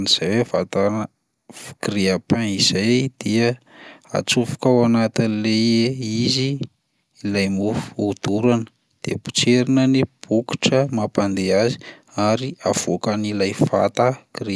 izay vatana f- grille-pain izay dia atsofoka ao anatin'le izy ilay mofo hodorana de potserina ny bokotra mampandeha azy ary avoakan'ilay vata